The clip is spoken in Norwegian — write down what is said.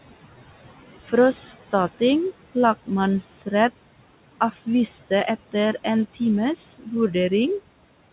Frostating lagmannsrett avviste etter en times vurdering